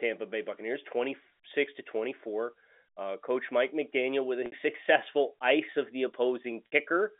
Tampa Bay Buccaneers, 26 to 24. Uh, Coach Mike McDaniel with a successful ice of the opposing kicker